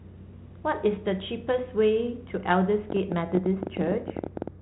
what is the cheapest way to Aldersgate Methodist Church